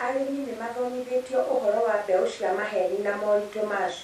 Arĩmi nĩ mathomithirio ũhoro wa mbeũ cia maheeni na moritũ macio